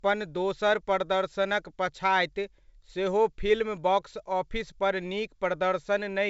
अपन दोसर प्रदर्शनक पछाति सेहो फिल्म बॉक्स ऑफिस पर नीक प्रदर्शन नहि